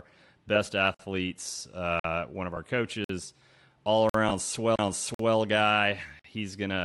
best athletes, uh, one of our coaches, all around swell guy. He's gonna